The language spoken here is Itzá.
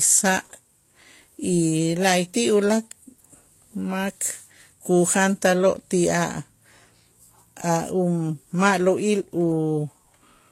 sa' y la'ayti' ulaak' mak kujantaloo' ti a' a' uma'lo'il u-